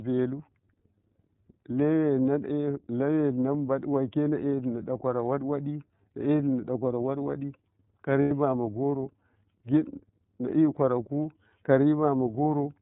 belu liwe no umbale leweno umbale lokesena a dokoro wa awadi karibama goro ginaikoraku ginaikoaraku karibama goro